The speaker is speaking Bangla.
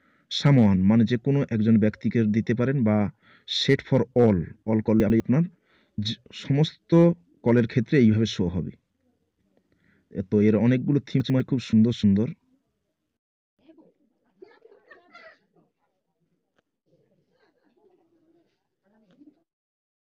সামওয়ান মানে যে কোনো একজন ব্যক্তিকে দিতে পারেন বা সেট ফর অল অল করলেই আপনার সমস্ত কলের ক্ষেত্রে এইভাবে শো হবে তো এর অনেকগুলো থিম আছে খুব সুন্দর সুন্দর